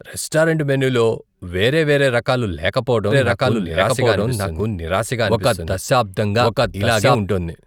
Restaurant మెనూలో వేరేవేరే రకాలు లేకపోవడం నాకు నిరాశగా అనిపిస్తోంది, ఒక దశాబ్దంగా ఇలాగే ఉంటోంది.